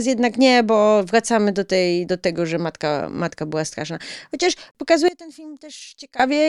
jednak nie, bo wracamy do, tej, do tego, że matka, matka była straszna. Chociaż pokazuje ten film też ciekawie